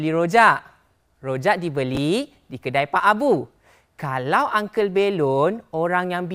rojak rojak dibeli di kedai Pak Abu. Kalau Uncle Belon, orang yang